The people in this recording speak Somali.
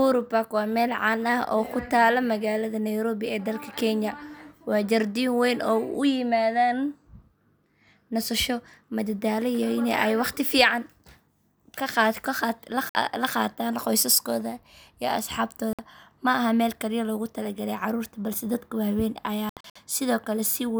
Uhuru Park waa meel caan ah oo ku taalla magaalada Nairobi ee dalka Kenya. Waa jardiin weyn oo dadku u yimaadaan nasasho, madadaalo iyo in ay waqti fiican la qaataan qoysaskooda iyo asxaabtooda. Ma aha meel kaliya loogu tala galay carruurta balse dadka waaweyn ayaa sidoo kale si